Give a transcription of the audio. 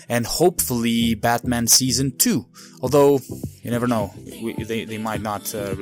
and hopefully batman season 2 Although you never know, we, they they might not uh,